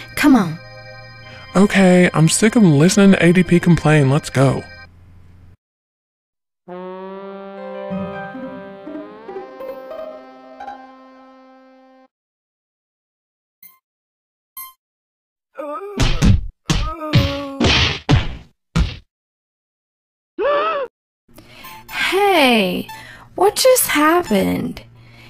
Come on. Okay, I'm sick of listening to ADP complain. Let's go. Hey, what just happened?